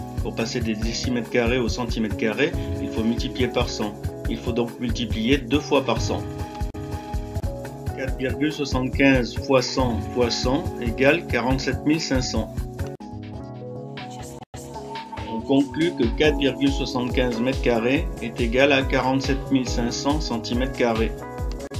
Pour passer des décimètres carrés au centimètre carré, il faut multiplier par 100. Il faut donc multiplier deux fois par 100. 4,75 x 100 x 100 égale 47 500. On conclut que 4,75 mètres carrés est égal à 47 500 cm carrés.